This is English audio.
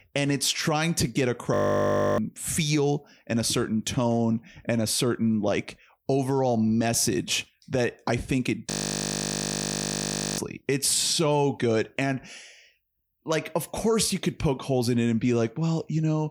And it's trying to get across certain feel and a certain tone and a certain like overall message that I think it It's so good. And like, of course, you could poke holes in it and be like, well, you know,